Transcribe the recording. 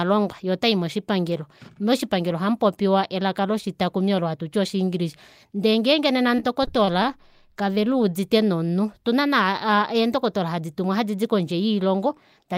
inalongwa yee otayi moshipangelo moshipangelo ohamupopiwa elaka loshitakumi olo hatuti oshingilisha ndee ngeenge nena ndokotola kaveluudite nomunhu otuna neendokotola hadi tumwa hadidi kondje yoilongo